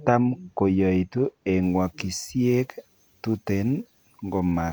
kotam koyoituu eng' wikisiek tuten